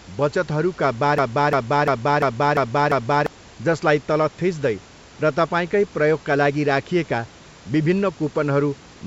बचतहरूका बारेमा जसलाई तल थिच्दै र तपाईँकै प्रयोगका लागि राखिएका विभिन्न कुपनहरू